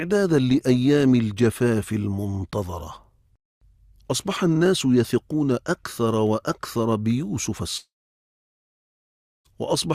استعدادا لايام الجفاف المنتظره اصبح الناس يثقون اكثر واكثر بيوسف واصبح